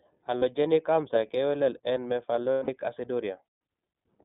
Allogeneic amsa kewelel en mevalonic aciduria.